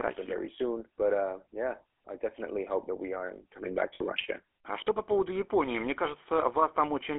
Россию. Uh, а что по поводу Японии? Мне кажется, вас там очень